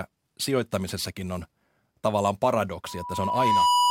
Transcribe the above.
sijoittamisessakin on tavallaan paradoksi, että se on aina